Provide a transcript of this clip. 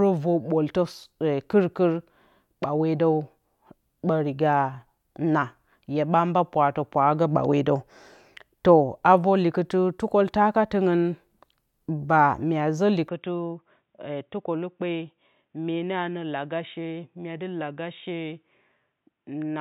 vǝr ɓooltǝ kɨrkɨr ɓawedǝw ba riga naa hyeɓa pwaratǝ pwara ɓawedǝw to a vǝr likɨtɨ tukǝltaka tɨ ngɨn baa mye zǝ likɨtɨ tukǝlukpe myene anǝ laga shee